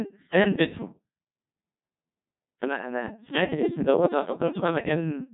سان بيترو فانا انا سمعت الاسم دوت آه، فكرته بقى مكان